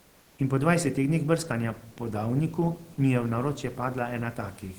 In po dvajsetih dneh brskanja po Davniku mi je v naročje padla ena takih.